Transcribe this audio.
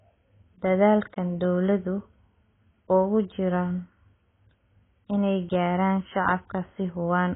dadaalkan dowladu ugu jiraan iney garaan shacabka si huban